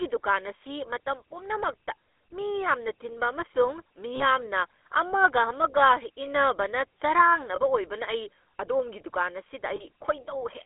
ꯗꯨꯀꯥꯟ ꯑꯁꯤ ꯃꯇꯝ ꯄꯨꯝꯅꯃꯛꯇ ꯃꯤ ꯌꯥꯝꯅ ꯇꯤꯟꯕ ꯑꯃꯁꯨꯡ ꯃꯤꯌꯥꯝꯅ ꯑꯃꯒ ꯑꯃꯒ ꯏꯟꯅꯕꯅ ꯆꯔꯥꯡꯅꯕ ꯑꯣꯏꯕꯅ ꯑꯩ ꯑꯗꯣꯝꯒꯤ ꯗꯨꯀꯥꯟ ꯑꯁꯤꯗ ꯑꯩ ꯈꯣꯏꯗꯧ